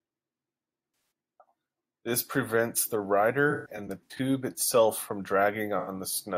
This prevents the rider and the tube itself from dragging on the snow.